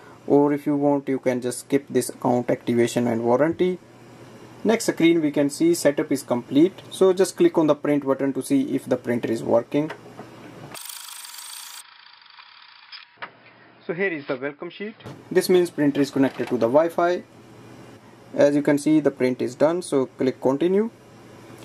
or if you want you can just skip this account activation and warranty next screen we can see setup is complete so just click on the print button to see if the printer is working so here is the welcome sheet this means printer is connected to the Wi-Fi as you can see the print is done so click continue